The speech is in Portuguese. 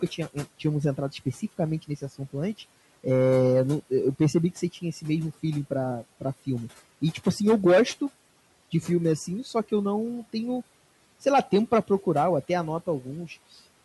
tinha- en- tínhamos entrado especificamente nesse assunto antes, é, não- eu percebi que você tinha esse mesmo feeling pra, pra filme. E, tipo assim, eu gosto de filme assim, só que eu não tenho, sei lá, tempo pra procurar, eu até anoto alguns.